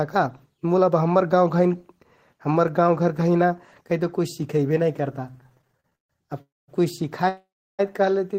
का मुल अब हम्मर गाउँ घैंन, हम्मर गाउँघर घैंना कहिदेउ कुइ सिखैबे नाइ करता । कुइ सिखाइत कहलेतिति